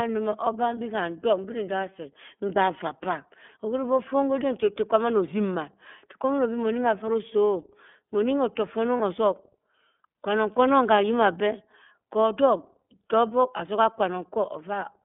ndo obanbi handok mbiri ntogha seh mgbak vaa pam. ohuribe ofon ose kwa atteh kwam mann ono zim mann. atteh kwamann obenibe moningha afora oso o, moning otok fonong ozok, kwanong kwanong kha yima abeh. Hodok zoha kwanong kwor offa